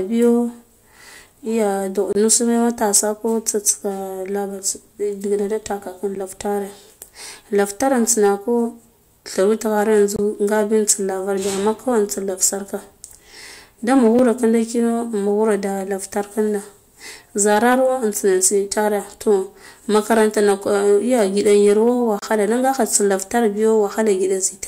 biyo yah dughno matsa ko tsatska lavar ndigna da taka kinda lava tare lav tare intainako thirwutgharo yanzu nzabi intsin lavara bi amma kabi, htsi lavata ka da mughuro kino kindo mughere da lavara tar na zararo intsi tsitare toh makaranta na iya giɗo yarwo wahala da ngakha intsina lavatar biyo wahalo ngiɗ zitar